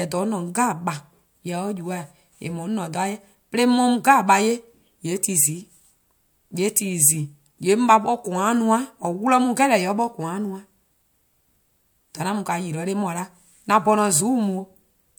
'de jorwor: :dha 'on :ne-a 'de 'on :baa' 'jeh or yubo:-eh :eh :mor 'on :ne 'o dha-a 'jeh 'weh. 'On 'ye-a 'an :baa' 'jeh 'ye :yee' ti zi-'. :yee' 'on :baa' 'bor :koan: no-eh weh, :or 'wluh deh 'jeh :yee' or 'bor :koan-a no-eh 'weh. :dha 'an mu :yi-dih' 'de 'on 'ye :ao' 'an 'bhorn 'on 'ye :zuku'-' mo :eh.